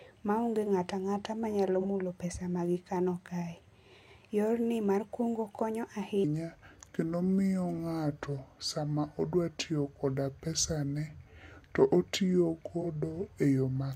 maonge ngat angata manyalo mulo pesa ma gikano kae. Yorni mar kungo konyo ahinya kendo miyo ngato sama odwa tiyo koda pesane to otiyo godo e yoo